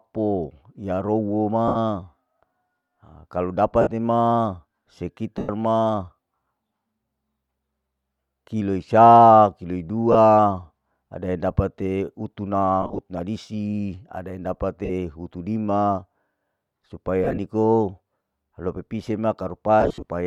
apo ya ruwoma, ha kalu dapate ma sekitar ma loi saa. kiloi dua ada yang dapate utuna, utna lisi, ada yang dapate hutudima, supaya niko loko pisie ma karupai supaya